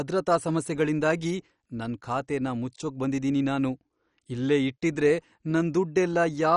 ಭದ್ರತಾ ಸಮಸ್ಯೆಗಳಿಂದಾಗಿ ನನ್ ಖಾತೆನ ಮುಚ್ಚೋಕ್ ಬಂದಿದೀನಿ ನಾನು. ಇಲ್ಲೇ ಇಟ್ಟಿದ್ರೆ ನನ್ ದುಡ್ಡೆಲ್ಲ